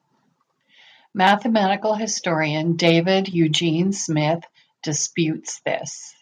Mathematical historian David Eugene Smith disputes this.